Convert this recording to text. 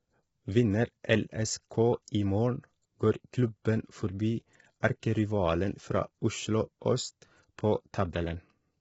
Vinner LSK i morgen, går klubben forbi erkerivalen fra Oslo øst på tabellen.